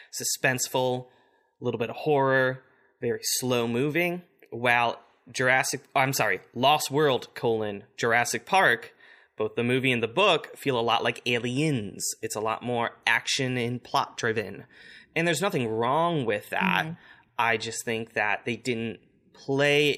suspenseful, a little bit of horror, very slow moving. While Jurassic, I'm sorry, Lost World colon Jurassic Park both the movie and the book feel a lot like aliens. It's a lot more action and plot driven. And there's nothing wrong with that. Mm-hmm. I just think that they didn't play